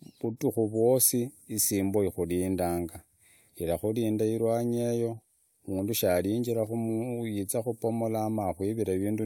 vuduku vwosi isimbwa ikurindanga, irakurında irwanyieo, mundu shanyara yiize kupomolanya anoo akuirire vindu,